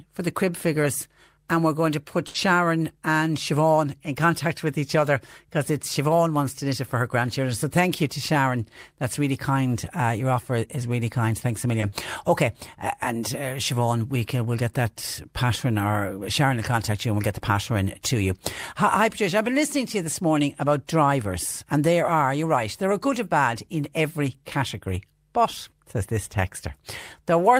for the crib figures and we're going to put Sharon and Siobhan in contact with each other because it's Siobhan wants to knit it for her grandchildren. So thank you to Sharon. That's really kind. Uh, your offer is really kind. Thanks a million. Okay, uh, and uh, Siobhan, we can, we'll get that pattern or Sharon will contact you and we'll get the pattern to you. Hi, Patricia. I've been listening to you this morning about drivers and there are, you're right, there are good and bad in every category. But says this texter. The worst